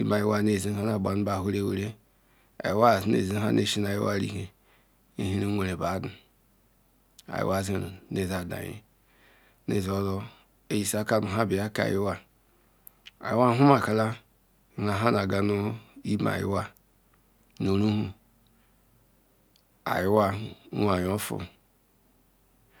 gbanu gba were were ayi bezie nha be shieiwa rile ihre nu nwere badu iwaziru ne zie adayi mee oluru yishi aba nuha bala kaihea iwiwa huma kela ah nha jiha gemi ibe iyiwa nu rahu iyiwa wey ayan fu